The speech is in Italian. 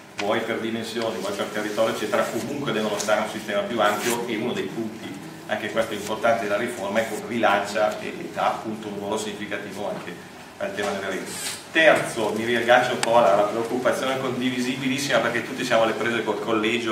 vuoi per dimensioni, vuoi per territorio, eccetera, comunque devono stare a un sistema più ampio e uno dei punti anche questo è importante della riforma, ecco, rilancia e, dà appunto un ruolo significativo anche al tema delle reti. Terzo, mi riaggancio un po' alla preoccupazione condivisibilissima perché tutti siamo alle prese col collegio